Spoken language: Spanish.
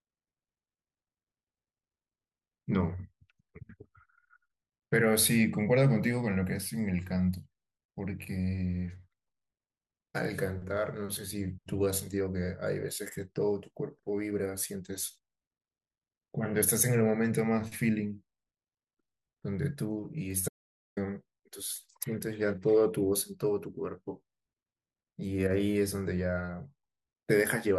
No, pero sí, concuerdo contigo con lo que es en el canto, porque Al cantar, no sé si tú has sentido que hay veces que todo tu cuerpo vibra, sientes cuando estás en el momento más feeling, donde tú y está canción, entonces sientes ya toda tu voz en todo tu cuerpo y ahí es donde ya te dejas llevar,